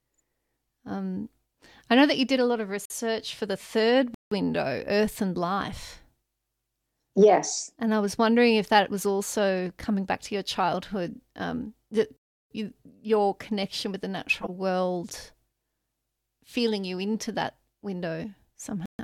um, I know that you did a lot of research for the third window, Earth and Life. Yes. And I was wondering if that was also coming back to your childhood, um, that you, your connection with the natural world, feeling you into that window somehow.